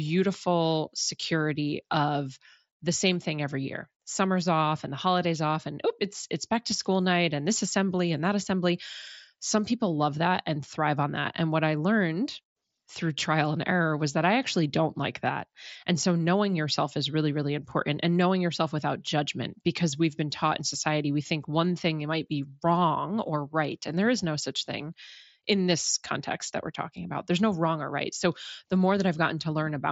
beautiful security of the same thing every year, summer's off and the holidays off, and oop, it's it's back to school night and this assembly and that assembly. Some people love that and thrive on that. And what I learned through trial and error was that I actually don't like that. And so knowing yourself is really, really important and knowing yourself without judgment because we've been taught in society, we think one thing might be wrong or right. And there is no such thing in this context that we're talking about. There's no wrong or right. So the more that I've gotten to learn about